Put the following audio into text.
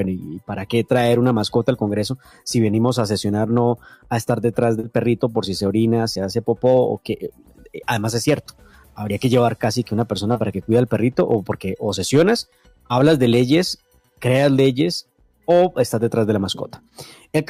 bueno, ¿y para qué traer una mascota al Congreso si venimos a sesionar, no a estar detrás del perrito por si se orina, se hace popó o que... Eh, además es cierto, habría que llevar casi que una persona para que cuida al perrito o porque o sesionas, hablas de leyes, creas leyes o estás detrás de la mascota. El